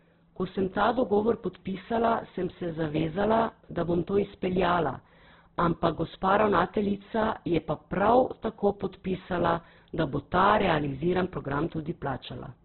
Ko sem ta dogovor podpisala, sem se zavezala, da bom to izpeljala, ampak gospa ravnateljica je pa prav tako podpisala, da bo ta realiziran program tudi plačala.